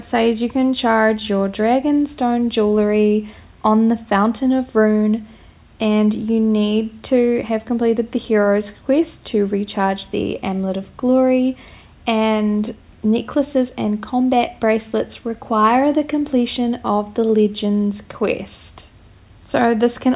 says you can charge your dragonstone jewelry on the Fountain of Rune and you need to have completed the hero's quest to recharge the Amulet of Glory and necklaces and combat bracelets require the completion of the Legends quest. So this can